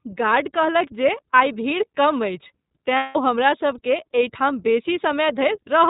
Guard कहलक जे आइ भीड़ कम अछि। तेँ हमरा सभकेँ एहि ठाम बेसी समय धरि रह